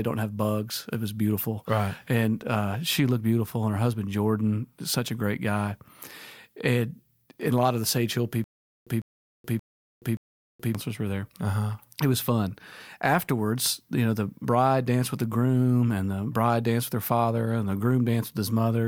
don't have bugs. It was beautiful. Right. And uh, she looked beautiful, and her husband Jordan, such a great guy. And and a lot of the Sage Hill people counselors were there. Uh-huh. It was fun. Afterwards, you know, the bride danced with the groom, and the bride danced with her father, and the groom danced with his mother,